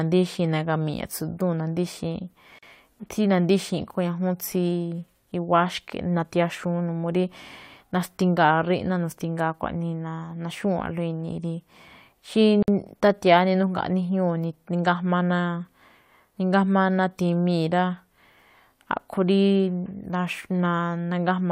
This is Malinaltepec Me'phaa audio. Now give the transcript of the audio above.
na̱díxi̱i̱n na̱ga̱mi̱ña̱ꞌ tsu̱dúu̱n, na̱díxi̱i̱n. Tsí na̱díxi̱i̱n a̱ꞌkhue̱n ñajúún tsí i̱wa̱á xke̱ꞌ natiaxu̱ún n uu rí na̱sti̱ngaa̱ ríꞌná, nu̱sti̱ngaa̱ xkuaꞌnii naxúwa̱nꞌlóꞌ ini̱i̱. Xí táthi̱ya̱á ninújngaa ná níjñuu̱, ningájmáá ná, nijngámáá ná timii̱ rá. A̱ꞌkhue̱n rí nangájma